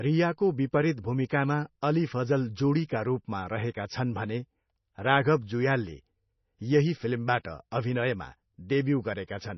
रियाको विपरीत भूमिकामा अली फजल जोडीका रूपमा रहेका छन् भने राघव जुयालले यही फिल्मबाट अभिनयमा डेब्यू गरेका छन्।